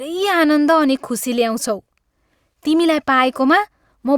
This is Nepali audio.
आनन्द अनि खुसी ल्याउँछौ। तिमीलाई पाएकोमा म